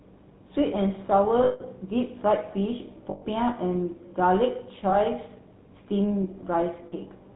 sweet and sour deep fried fish Popiah and Garlic Chives Steamed Rice Cake